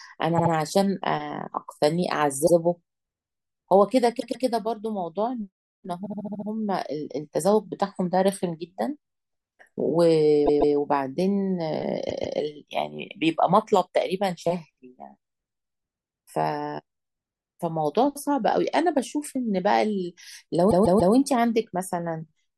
أنا عشان آه، اقتنيه اعذبه هو كده كده برضو موضوع ان هم ال- التزاوج بتاعهم ده رخم جدا و- وبعدين آه، ال- يعني بيبقى مطلب تقريبا شهري يعني فموضوع صعب قوي انا بشوف ان بقى ال... لو انت عندك مثلا